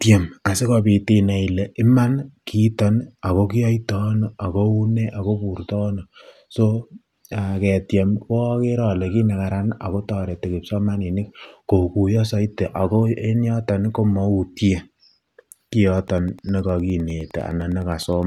item akonyalu koraa inai Kole Iman kiiton akokiyoitono akoburto Ani ketiem agere Kole kit nekararan akotareti kipsomaninik koguiyo saiti ako en yoton komautien kiyoton kakinete anan nekasoman